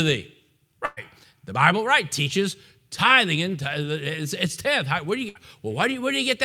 thee. Right. The Bible, right, teaches tithing and it's, it's tenth. How, where do you, well, why do you, where do you get